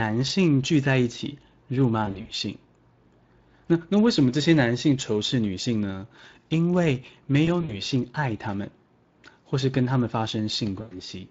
男性聚在一起辱骂女性。那那为什么这些男性仇视女性呢？因为没有女性爱他们，或是跟他们发生性关系。